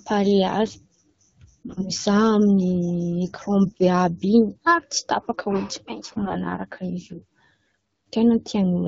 pareazy mizaha aminy ekran be àby in̈y. Ary tsy tapaka olo tsy maintsy man̈araka izy io, ten̈a tian̈'olo